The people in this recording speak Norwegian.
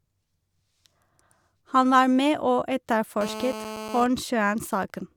Han var med og etterforsket Hornsjøen-saken.